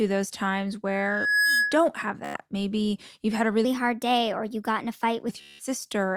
those times where you don't have that. Maybe you've had a really hard day or you got in a fight with sister